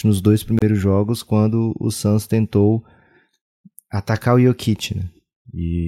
nos dois primeiros jogos, quando o Suns tentou atacar o Jokic, né?